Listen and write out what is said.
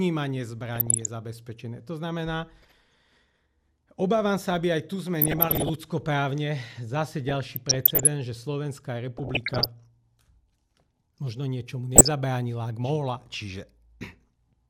Odnímanie zbraní je zabezpečené. To znamená, obávam sa, aby aj tu sme nemali ľudskoprávne zase ďalší precedens, že Slovenská republika možno niečomu nezabránila, ak mohla. Čiže